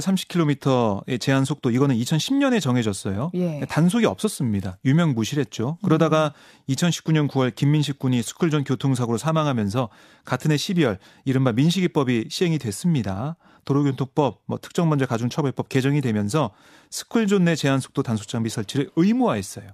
30km의 제한 속도 이거는 2010년에 정해졌어요. 예. 단속이 없었습니다. 유명 무실했죠. 그러다가 음. 2019년 9월 김민식 군이 스쿨존 교통사고로 사망하면서 같은 해 12월 이른바 민식이법이 시행이 됐습니다. 도로교통법, 뭐 특정범죄 가중처벌법 개정이 되면서 스쿨존 내 제한 속도 단속 장비 설치를 의무화했어요.